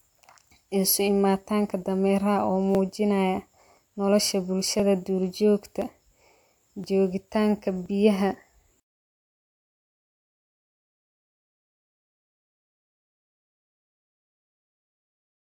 isu imaatanka damaarnaha oo muujinaya nolosha bulshada duurjoogta joogitaanka biyaha.